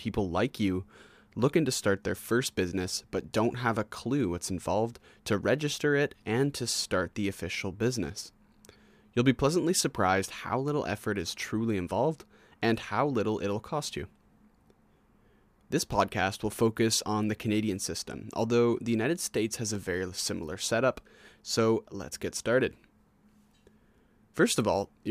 people like you looking to start their first business but don't have a clue what's involved to register it and to start the official business. You'll be pleasantly surprised how little effort is truly involved and how little it'll cost you. This podcast will focus on the Canadian system, although the United States has a very similar setup, so let's get started. First of all, you're